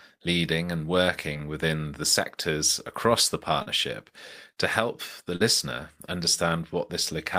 leading and working within the sectors across the partnership to help the listener understand what this locality